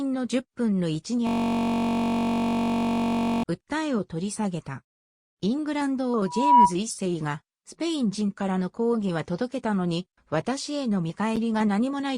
の10分の1に訴えを取り下げた。イングランド王ジェームズ一世が、スペイン人からの抗議は届けたのに、私への見返りが何もない